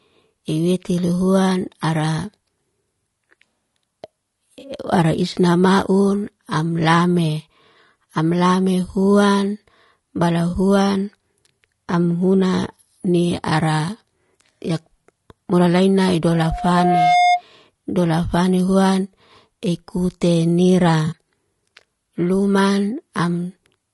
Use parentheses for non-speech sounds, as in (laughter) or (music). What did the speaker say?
Iweti lihuan ara (noise) isnamaun am lame. Am lame huan, balahuan, am huna ni ara. Yak mulalaina idolafani. Idolafani huan ikute nira. Luman am